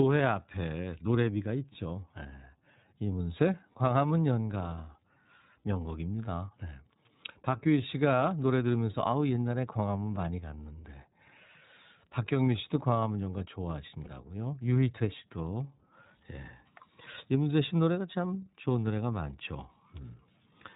교회 앞에 노래비가 있죠. 네. 이문세 광화문 연가 명곡입니다. 네. 박규일 씨가 노래 들으면서 아우 옛날에 광화문 많이 갔는데 박경민 씨도 광화문 연가 좋아하신다고요. 유희태 씨도 네. 이문세 씨 노래가 참 좋은 노래가 많죠. 음.